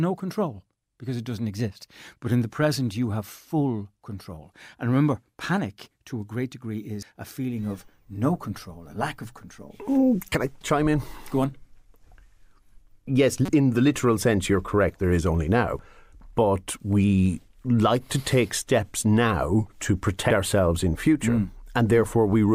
no control because it doesn't exist. But in the present, you have full control. And remember, panic to a great degree is a feeling of no control, a lack of control. Mm, can I chime in? Go on yes, in the literal sense, you're correct, there is only now. But we like to take steps now to protect ourselves in future. Mm. And therefore, we